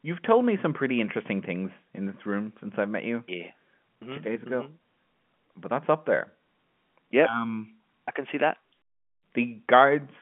you've told me some pretty interesting things in this room since I've met you. Yeah, mm-hmm. two days ago, mm-hmm. but that's up there. Yeah, um, I can see that. The guards.